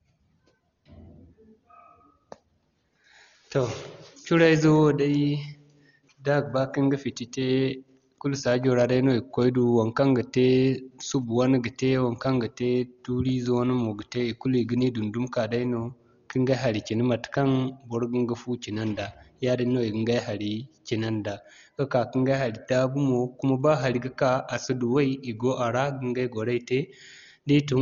Toh curaizey wo day da gaba ka ɲga fiti te kulu saajo ra day no i ga koy ka du waŋkaŋ ga te subu wane ga te, waŋkaŋ ga te tuuri ize wane mo ga te ikulu i ga ni dundum ga ka day no, ka ɲgay hari cina matekaŋ bor ga ɲga fu cina nda yaadin no i ga ɲgay hari cina nda. Ka'ka ka ɲgay hari daabu mo, kuma ba hari ga ka, a si duway, i go a ra ga ɲgay gwaray te, da i tun